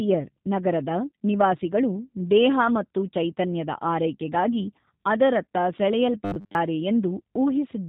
ನಗರದ ನಿವಾಸಿಗಳು'ದೇಹ ಮತ್ತು ಚೈತನ್ಯದ ಆರೈಕೆಗಾಗಿ' ಅದರತ್ತ ಸೆಳೆಯಲ್ಪಡುತ್ತಾರೆ ಎಂದು ಊಹಿಸಿದ್ದರು.